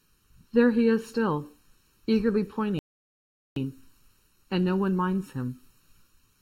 There he is still, eagerly pointing, and no one minds him.